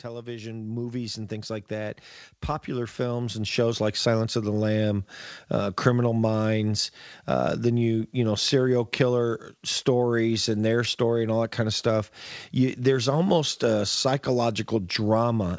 television, movies, and things like that, popular films and shows like Silence of the Lamb, uh, Criminal Minds, uh, the new you know serial killer stories and their story and all that kind of stuff. You, there's almost a psychological drama